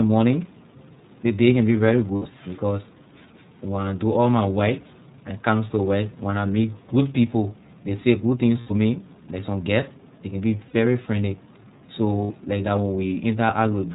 morning ley day can be really good because when I do all my work and comes to work when I meet good people ley say good things to me like some guest ley can be very friendly so like that when we interact with